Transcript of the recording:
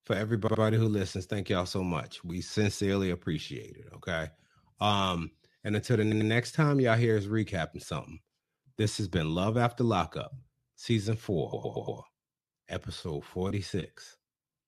for everybody who listens. Thank y'all so much. We sincerely appreciate it. Okay. Um, and until the next time y'all hear us recapping something, this has been Love After Lockup, season four, episode 46.